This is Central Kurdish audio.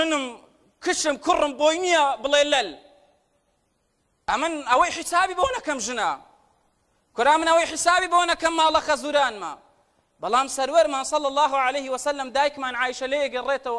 کچم کوڕم بۆی نییە بڵێ لەل ئەمن ئەوەی حیسابی بۆ نەکەم ژنە حسابي بونا كم بۆ خزوران ما بلام سرور ما صلى الله عليه وسلم دايك من عايشه ليه قريته